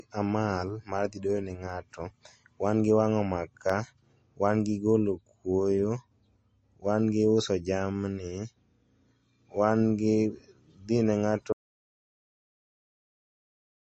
amal mar dhi doyo ne ng'ato ,wan gi wango maka, wan gi golo kuoyo ,wan gi uso jamni wan gi dhi ne ng'ato